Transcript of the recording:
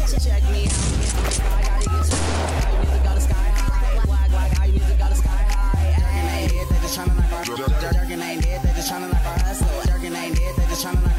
just tryna knock